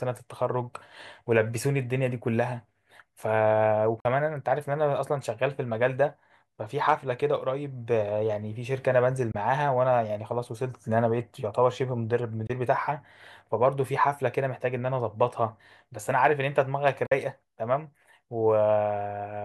سنه التخرج ولبسوني الدنيا دي كلها ف وكمان انا انت عارف ان انا اصلا شغال في المجال ده ففي حفله كده قريب آه، يعني في شركه انا بنزل معاها وانا يعني خلاص وصلت ان انا بقيت يعتبر شبه مدرب مدير بتاعها فبرضه في حفله كده محتاج ان انا اظبطها بس انا عارف ان انت دماغك رايقه تمام و...